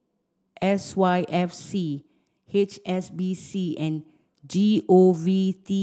S Y F C H S B C and G O V T